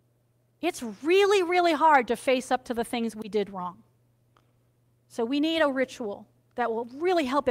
It's really, really hard to face up to the things we did wrong. So we need a ritual that will really help